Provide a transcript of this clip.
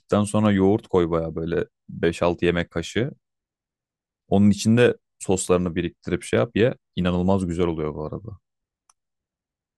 sonra yoğurt koy baya böyle 5-6 yemek kaşığı. Onun içinde soslarını biriktirip şey yap ye. İnanılmaz güzel oluyor bu arada.